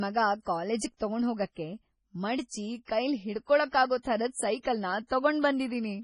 ನನ್ಮಗ ಕಾಲೇಜಿಗ್ ತಗೊಂಡ್ ಹೋಗಕ್ಕೆ ಮಡ್ಚಿ ಕೈಲ್‌ ಹಿಡ್ಕೊಳಕ್ಕಾಗೋ ಥರದ್ ಸೈಕಲ್‌ನ ತಗೊಂಡ್ಬಂದಿದೀನಿ.